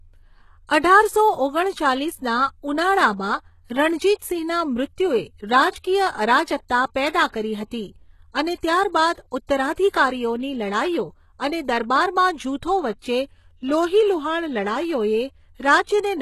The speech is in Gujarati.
અઢારસો ઓગણ ચાલીસના ઉનાળામાં રણજીતસિંહના મૃત્યુએ રાજકીય અરાજકતા પેદા કરી હતી અને ત્યારબાદ ઉત્તરાધિકારીઓની લડાઈઓ અને દરબારમાં જૂથો વચ્ચે લોહીલુહાણ લડાઈઓએ રાજ્યને